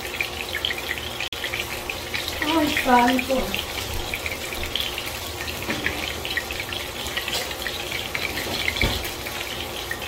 Thank you.